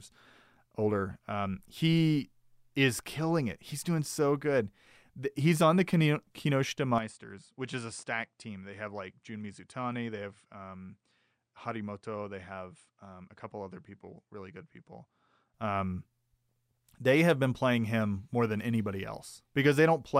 older. Um, he is killing it. He's doing so good. he's on the Kino- Kinoshita Meisters, which is a stacked team. They have like Jun Mizutani, they have um, Harimoto, they have um, a couple other people, really good people. Um, they have been playing him more than anybody else because they don't